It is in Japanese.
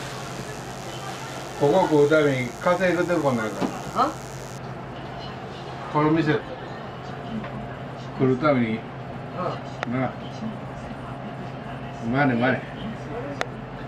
ここ食うたびに風稼ぐとこないからあこの店来るたびに、うん、なあねネマね